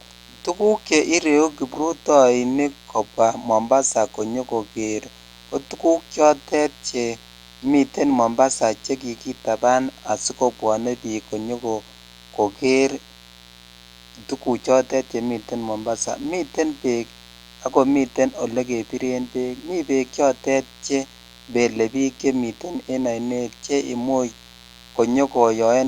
Tukuk cheireu kiprutoinik kobwaa Mombasa konyokoker ko tukuk chotet chemiten Mombasa chekikitaban asikobwone biik konyokoker tukuchotet chemiten mombasa miten beek ak komiten olekebiren beek, mii beek chotet chebele biik chemiten en oinet cheimuch konyokoyoen